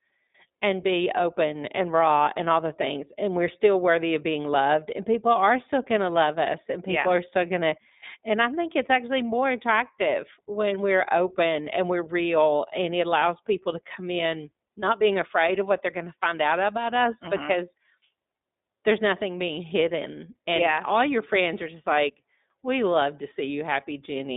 and be open and raw and all the things and we're still worthy of being loved and people are still going to love us and people yeah. are still going to and i think it's actually more attractive when we're open and we're real and it allows people to come in not being afraid of what they're going to find out about us mm-hmm. because there's nothing being hidden. And yeah. all your friends are just like, we love to see you happy, Jenny.